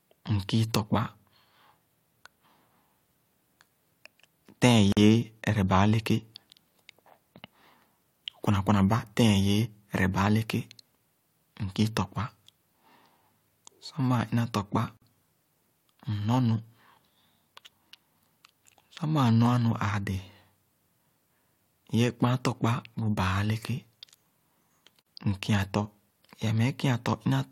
mkii tɔkpa tẽẽn yee ereba eleké, kwuna kwunaba tẽẽn yee ereba eleké, mkii tókpa. Sor maa ina tɔkpa m-nɔrnu. Sor mãã nɔa-nu ãã dẽẽ, iye-e kpããn tɔkpa bu baa-eleké, mkiato, lee mẽe kiatɔ ina